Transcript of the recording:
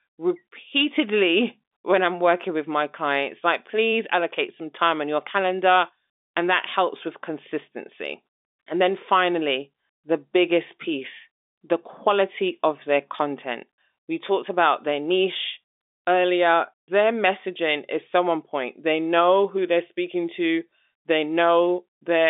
repeatedly when I'm working with my clients. Like, please allocate some time on your calendar. And that helps with consistency. And then finally, the biggest piece, the quality of their content. We talked about their niche earlier. Their messaging is so on point. They know who they're speaking to. They know their